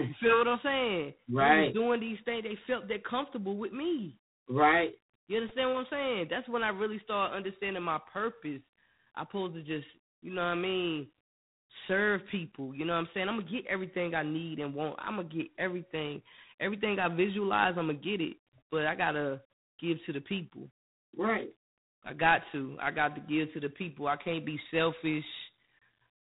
You feel what I'm saying? Right. doing these things, they felt they're comfortable with me. Right. You understand what I'm saying? That's when I really start understanding my purpose. I supposed to just, you know what I mean, serve people. You know what I'm saying? I'm gonna get everything I need and want. I'm gonna get everything. Everything I visualize, I'm gonna get it. But I gotta give to the people. Right. I got to. I got to give to the people. I can't be selfish.